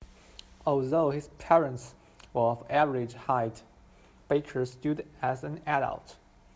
Although his parents were of average height, Baker stood as an adult.